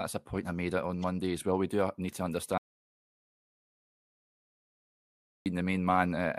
that's a point I made on Monday as well. We do need to understand being the main man uh,